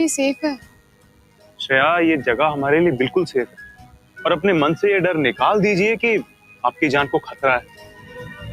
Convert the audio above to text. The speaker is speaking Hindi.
लिए सेफ है श्रेया ये जगह हमारे लिए बिल्कुल सेफ है और अपने मन से ये डर निकाल दीजिए कि आपकी जान को खतरा है